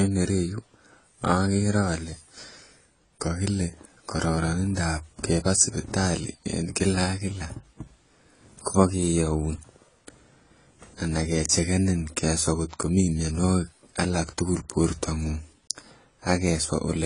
Eng ireyu agere ale, kakile, kararanindob keba sipitali eng Kila ak Kila ,kobakeyoun anan kechekenin keswa ko komi mnyanwakik alak tukul bortangung ,akeswa